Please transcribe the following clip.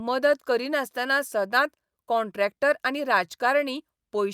मदत करिनासतना सदांच कॉन्ट्रॅक्टर आनी राजकारणी पयशे